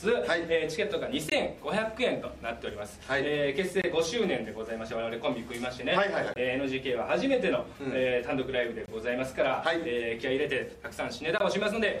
はい、えー、チケットが2500円となっております、はい、えー、結成5周年でございまして我々コンビ組みましてね、はいはいはい、えー、NGK は初めての、うん、え単独ライブでございますから、はい、え気合い入れてたくさん死ねだをしますので、